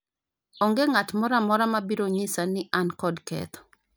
onge ng'at moro amora mabiro nyisa ni an kod ketho